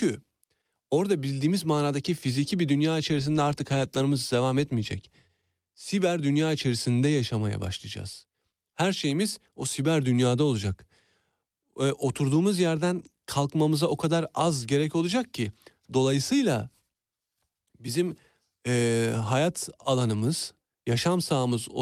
orada bildiğimiz manadaki fiziki bir dünya içerisinde artık hayatlarımız devam etmeyecek. Siber dünya içerisinde yaşamaya başlayacağız. Her şeyimiz o siber dünyada olacak. E, oturduğumuz yerden kalkmamıza o kadar az gerek olacak ki dolayısıyla bizim e, hayat alanımız, yaşam sahamız o